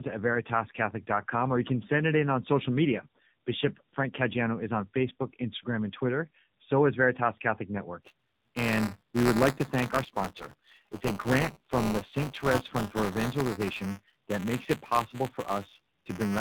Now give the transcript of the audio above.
at veritascatholic.com or you can send it in on social media. Bishop Frank Caggiano is on Facebook, Instagram, and Twitter. So is Veritas Catholic Network. And we would like to thank our sponsor. It's a grant from the St. Therese Fund for Evangelization that makes it possible for us to bring Let